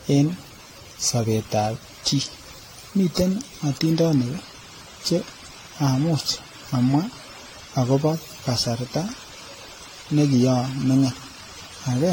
en sobetab chi miten atindonik Che amuch amwa akobo kasarta nekiamigin